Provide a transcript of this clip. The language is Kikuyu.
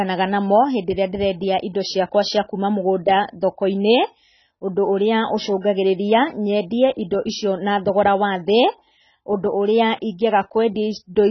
ndũnganaga namo hĩndĩ ĩrĩa ndĩrendia indo ciakwa cia kuma mũgũnda thoko-inĩ, ũndũ ũrĩa ũcũngagĩrĩria nyendie indo icio na thogora wa thĩ, ũndũ ũrĩa ingĩaga kwendia indo